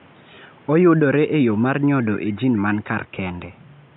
Oyudore e yo mar nyodo e jin man kar kende.